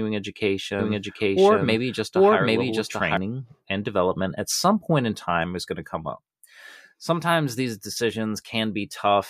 education, or maybe just a higher level of training and development at some point in time is going to come up. Sometimes these decisions can be tough,